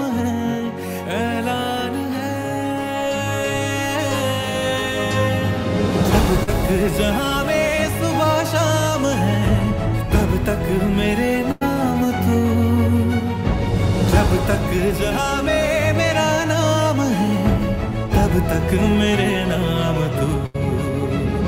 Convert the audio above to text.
है ऐलान तक जहाँ में सुबह शाम है तब तक मेरे नाम तू जब तक जहाँ में मेरा नाम है तब तक मेरे नाम तू